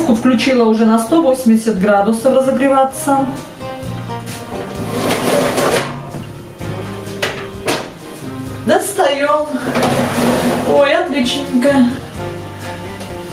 включила уже на 180 градусов разогреваться. Достаем. Ой, отличненько.